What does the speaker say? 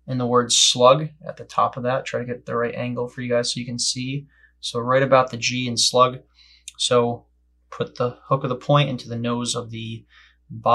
and the word slug at the top of that. Try to get the right angle for you guys so you can see. So right about the G and slug. So put the hook of the point into the nose of the